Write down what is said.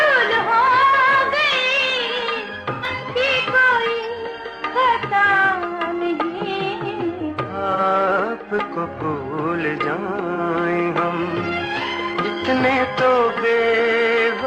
हो गई कोई खता नहीं आपको भूल जाए हम इतने तो बेवफा